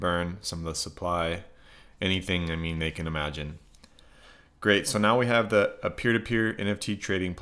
burn some of the supply, anything, I mean, they can imagine. Great, so now we have the a peer-to-peer NFT trading